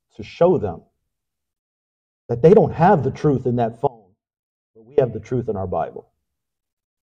to show them that they don't have the truth in that have the truth in our Bible.